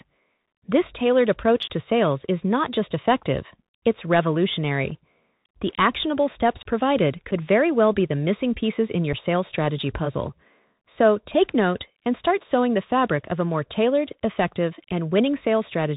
This tailored approach to sales is not just effective, it's revolutionary. The actionable steps provided could very well be the missing pieces in your sales strategy puzzle. So take note and start sewing the fabric of a more tailored, effective, and winning sales strategy